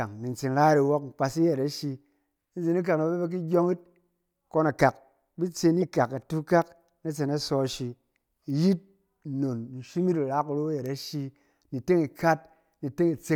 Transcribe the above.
kang, ni in tsin ra yit iwɔk, in kpas yit ayɛt ashi. Ni zen ikak na ba bɛ ba di gyɔng yit, kɔng akak bi tse ni kang atuk kak na tse na sɔ ashi. Iyit nnon in shim yit ira kuro ayɛt ashi ni teng ikat, ni teng i tseng